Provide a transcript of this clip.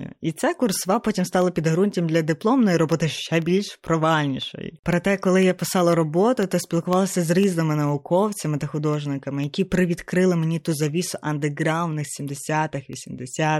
І ця курсова потім стала підґрунтям для дипломної роботи ще більш провальнішої. Проте, коли я писала роботу то спілкувалася з різними науковцями та художниками, які привідкрили мені ту завісу андеграундних 70-х, 80-х,